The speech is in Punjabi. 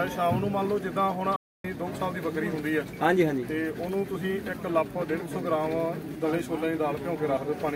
ਹੈ ਸ਼ਾਮ ਨੂੰ ਮੰਨ ਲਓ ਜਿੱਦਾਂ ਹੁਣ 2 ਸਾਲ ਦੀ ਬੱਕਰੀ ਹੁੰਦੀ ਹੈ ਹਾਂਜੀ ਹਾਂਜੀ ਤੇ ਉਹਨੂੰ ਤੁਸੀਂ ਇੱਕ ਲੱਪ 150 ਗ੍ਰਾਮ ਦਲੇ ਛੋਲੇ ਦੀ ਦਾਲ ਭਿਓ ਕੇ ਰੱਖ ਦਿਓ ਪਾਣੀ